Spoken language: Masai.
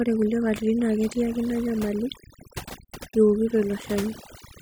Ore kulie katitin naa ketii ake ina nyamali inakata iwokito ilo shani.